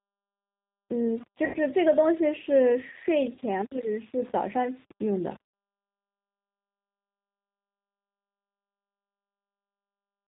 嗯，就是这个东西是睡前或者是早上起用的，